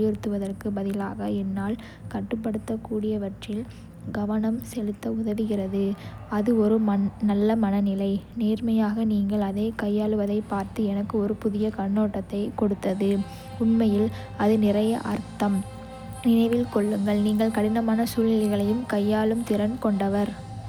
வலியுறுத்துவதற்குப் பதிலாக என்னால் கட்டுப்படுத்தக்கூடியவற்றில் கவனம் செலுத்த உதவுகிறது. அது ஒரு நல்ல மனநிலை. நேர்மையாக, நீங்கள் அதைக் கையாளுவதைப் பார்ப்பது எனக்கு ஒரு புதிய கண்ணோட்டத்தைக் கொடுத்தது. உண்மையில்? அது நிறைய அர்த்தம். நினைவில் கொள்ளுங்கள், நீங்கள் கடினமான சூழ்நிலைகளையும் கையாளும் திறன் கொண்டவர்.